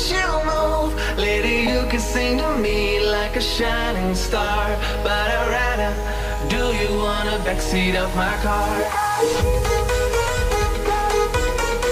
you move. Lady, you can sing to me like a shining star. But I'd rather, do you want a backseat of my car?